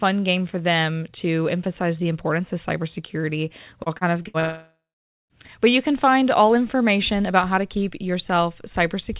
fun game for them to emphasize the importance of cybersecurity while kind of going But you can find all information about how to keep yourself cyber